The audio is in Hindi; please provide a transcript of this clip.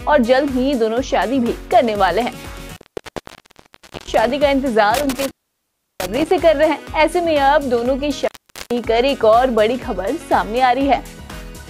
और जल्द ही दोनों शादी भी करने वाले हैं का इंतजार से कर रहे हैं ऐसे में अब दोनों की लेकर एक और बड़ी खबर सामने आ रही है